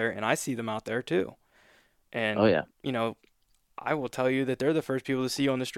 there, and I see them out there too. Oh, and oh yeah, you know, I will tell you that they're the first people to see you on the